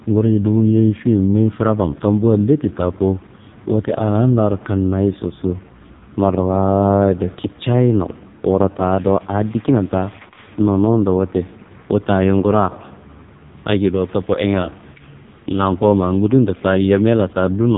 gursu dufu mea- n fiwu n, mea- n firaku n tambuwa leti ta bo. Wote anaa laro kannayi seso marawayido kicayino, wuro ta do aa dikina ta nonundo, wote wu tayi nguraro akedo tuku ingan nangowo ma ngudundo ta Ñamena saa dunu,